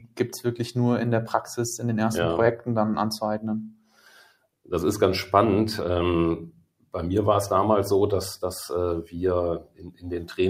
gibt es wirklich nur in der Praxis, in den ersten ja. Projekten dann anzueignen. Das ist ganz spannend. Ähm, bei mir war es damals so, dass, dass äh, wir in, in den